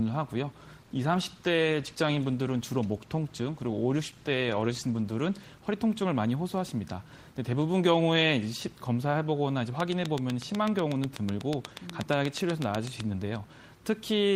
하고요. 20, 30대 직장인분들은 주로 목 통증, 그리고 5, 60대 어르신분들은 허리 통증을 많이 호소하십니다. 대부분 경우에 검사해보거나 확인해보면 심한 경우는 드물고 간단하게 치료해서 나아질 수 있는데요. 특히